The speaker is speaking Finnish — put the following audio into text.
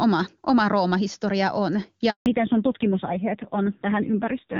oma, oma Rooma-historia on ja miten sun tutkimusaiheet on tähän ympäristöön